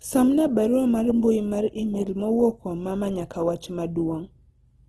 somna barua mar mbui mar email mowuok kuom mama nyaka wach maduong'